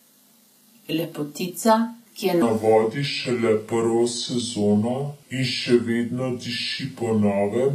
Lepotica, ki je na vodi šele prvo sezono in še vedno diši po novem,